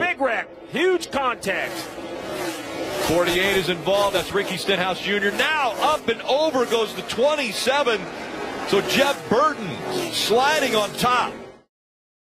big wreck. Huge contact. 48 is involved. That's Ricky Stenhouse Jr. Now up and over goes the 27. So Jeb Burton sliding on top.